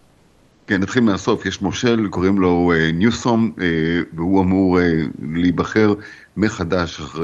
כן, נתחיל מהסוף, יש מושל, קוראים לו אה, ניוסום, אה, והוא אמור אה, להיבחר מחדש אחרי